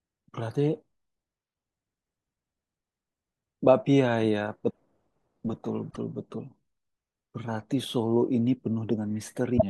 Berarti Bapia ya, petuk. Betul, betul, betul. Berarti Solo ini penuh dengan misteri